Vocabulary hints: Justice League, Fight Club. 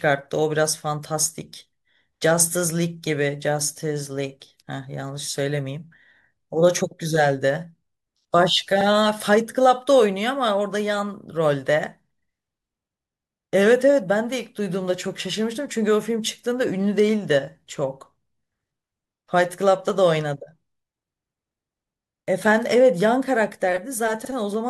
çıkarttı. O biraz fantastik. Justice League gibi. Justice League. Heh, yanlış söylemeyeyim. O da çok güzeldi. Başka Fight Club'da oynuyor ama orada yan rolde. Evet evet ben de ilk duyduğumda çok şaşırmıştım. Çünkü o film çıktığında ünlü değildi çok. Fight Club'da da oynadı. Efendim evet yan karakterdi. Zaten o